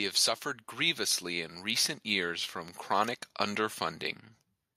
have suffered grievously in recent years from chronic underfunding.